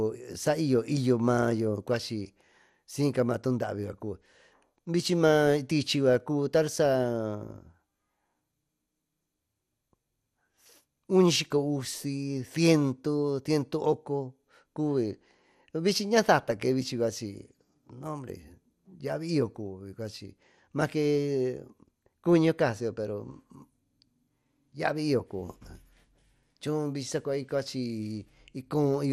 saiyo i yo mayo cuachy siyca maatuudaavi saa bichy naatichy cuby unisyco usy cientu ciento oco vichy ñasataque noombre yabiyo cubi maque macuñiyo casiyo yaviyyo choo bichy cueycoo y